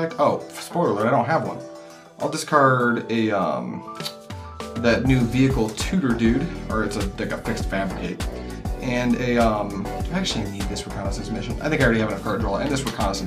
Oh, spoiler alert, I don't have one. I'll discard a, um, that new vehicle tutor dude, or it's a, like a fixed fabricate, and a, um, do I actually need this reconnaissance mission? I think I already have enough card draw, and this reconnaissance